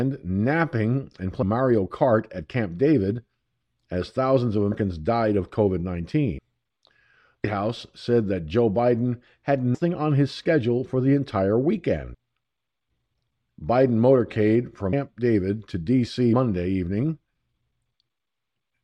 napping and playing Mario Kart at Camp David as thousands of Americans died of COVID 19. The House said that Joe Biden had nothing on his schedule for the entire weekend. Biden motorcade from Camp David to D.C. Monday evening